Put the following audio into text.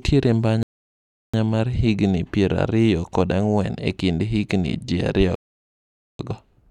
Nitiere mbanya mar higni piero ariyo kod ang'wen ekind hiikgi ji ariyo go.